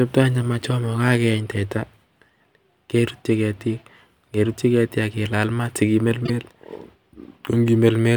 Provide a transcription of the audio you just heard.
penda nekakibel. Kimelmeli korok